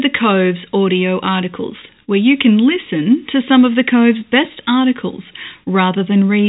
the Cove's audio articles, where you can listen to some of the Cove's best articles rather than read